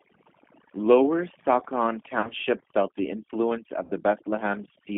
Lower Saucon Township felt the influence of the Bethlehem Steel